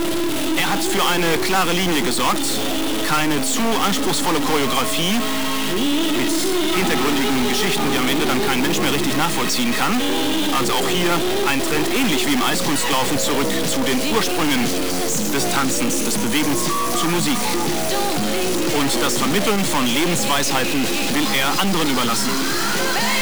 Er hat für eine klare Linie gesorgt, keine zu anspruchsvolle Choreografie mit hintergründigen Geschichten, die am Ende dann kein Mensch mehr richtig nachvollziehen kann. Also auch hier ein Trend ähnlich wie im Eiskunstlaufen zurück zu den Ursprüngen des Tanzens, des Bewegens zur Musik. Und das Vermitteln von Lebensweisheiten will er anderen überlassen.